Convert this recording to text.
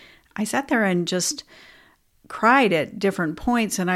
I sat there and just cried at different points, and I